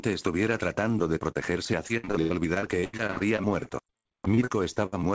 estuviera tratando de protegerse haciéndole olvidar que ella había muerto. Mirko estaba